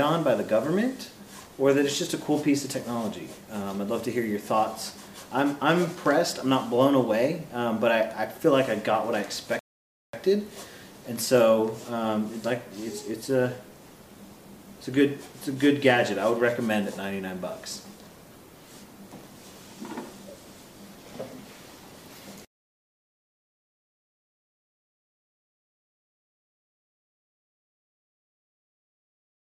on by the government, or that it's just a cool piece of technology? Um, I'd love to hear your thoughts. I'm I'm impressed. I'm not blown away, um, but I, I feel like I got what I expected, and so um, like it's it's a it's a good, it's a good gadget. I would recommend it. Ninety nine bucks.